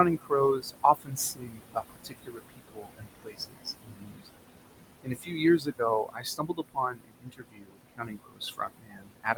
Counting Crows often sing about particular people and places in their music. And a few years ago, I stumbled upon an interview with Counting Crows frontman Adam